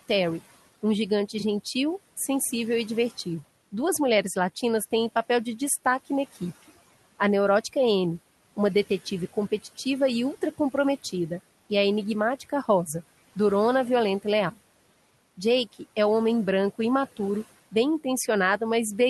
Terry, um gigante gentil, sensível e divertido. Duas mulheres latinas têm papel de destaque na equipe. A neurótica Amy, uma detetive competitiva e ultra comprometida, e a enigmática Rosa, durona, violenta e leal. Jake é um homem branco imaturo, bem intencionado, mas